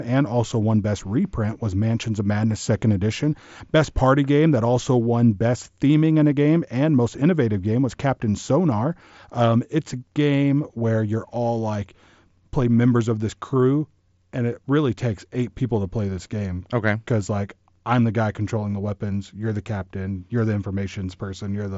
and also won best reprint was Mansions of Madness Second Edition. Best party game that also won best theming in a game and most innovative game was Captain Sonar. Um, it's a game where you're all like play members of this crew, and it really takes eight people to play this game. Okay, because like I'm the guy controlling the weapons. You're the captain. You're the information's person. You're